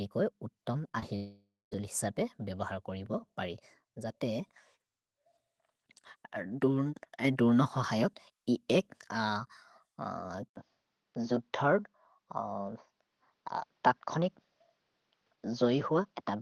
ओतिकोइ उत्तोम् अहिल हुजुल् हिसपे बेबहर् करिमु पर्हि, जते हे द्रोन होहयत् हे एक् जुथर् तत्खनिक् जोइ हुअ